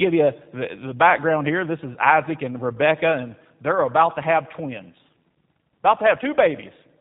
give you the, the background here, this is Isaac and Rebekah, and they're about to have twins, about to have two babies.